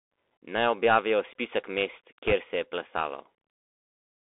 Naj objavijo spisek mest, kjer se je plesalo.